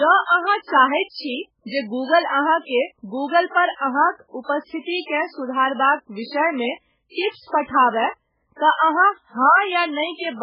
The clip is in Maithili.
अहाँ चाहैत छी जे गूगल अहाँकेँ गूगल पर अहाँक उपस्थितिकेँ सुधारयबाक विषयमे टिप्स पठाबय तँ अहाँ 'हाँ' या 'नहि ' के